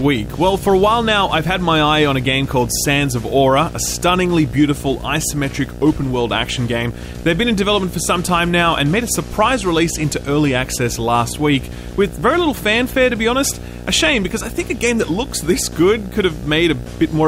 week? Well, for a while now, I've had my eye on a game called Sands of Aura, a stunningly beautiful isometric open world action game. They've been in development for some time now and made a surprise release into early access last week with very little fanfare to be honest, a shame, because I think a game that looks this good could have made a bit more